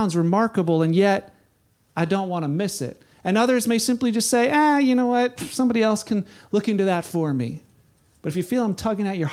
remarkable, and yet I don't want to miss it. And others may simply just say, Ah, you know what? Somebody else can look into that for me. But if you feel I'm tugging at your